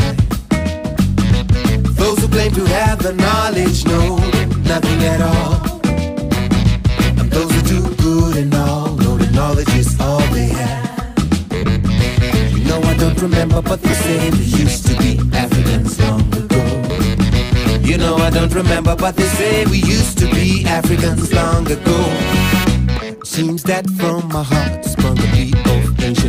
Those who claim to have the knowledge know nothing at all. And those who do good and all know the knowledge is all they have. You know I don't remember, but they say they used to be Africans long ago. You know I don't remember, but they say we used to be Africans long ago. Seems that from my heart sprung a beat of ancient